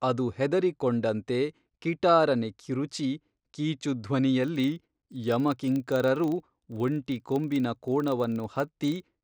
ಅದು ಹೆದರಿಕೊಂಡಂತೆ ಕಿಟಾರನೆ ಕಿರುಚಿ ಕೀಚುಧ್ವನಿಯಲ್ಲಿ ಯಮ ಕಿಂಕರರು, ಒಂಟಿ ಕೊಂಬಿನ ಕೋಣವನ್ನು ಹತ್ತಿ